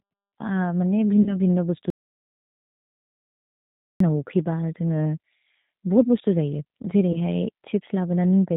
भिन्नो भिन्नो बुस्तु हुखिब, जन्ग बोगुत् बुस्तु जये। जिरै है छिप्स् लबनन्